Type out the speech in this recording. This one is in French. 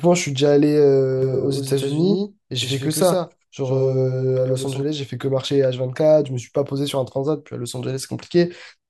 je suis déjà allé euh, aux États-Unis et j'ai fait que ça. Genre euh, à Los Angeles, j'ai fait que marcher H24, je me suis pas posé sur un transat, puis à Los Angeles, c'est compliqué.